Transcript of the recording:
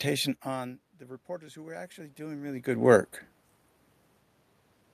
reputation on the reporters who were actually doing really good work.